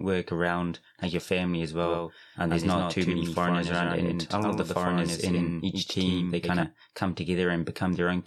network around like your family as well. And there's not too many foreigners around and a lot of the foreigners in each team, they kind of come together and become their own